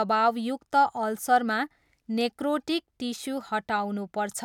दबाउयुक्त अल्सरमा necrotic tissue हटाउनुपर्छ।